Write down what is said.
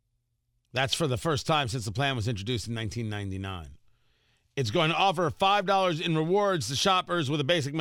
That's for the first time since the plan was introduced in 1999. It's going to offer $5 in rewards to shoppers with a basic